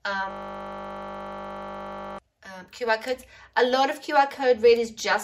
um, uh, um, QR codes. A lot of QR code readers just